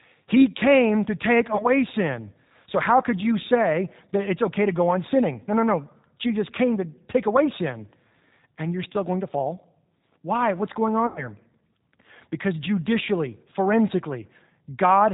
He came to take away sin. So, how could you say that it's okay to go on sinning? No, no, no. Jesus came to take away sin, and you're still going to fall. Why? What's going on Because judicially, forensically, God